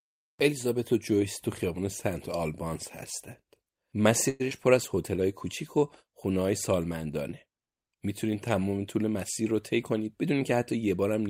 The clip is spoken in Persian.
الیزابت و جویس تو خیابون سنت آلبانس هستند. مسیرش پر از های کوچیک و های سالمندانه. میتونید تمام طول مسیر رو طی کنید بدون که حتی یه بارم